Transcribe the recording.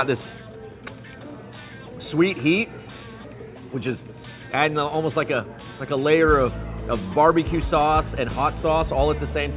this sweet heat, which is adding almost like a, like a layer of, of barbecue sauce and hot sauce all at the same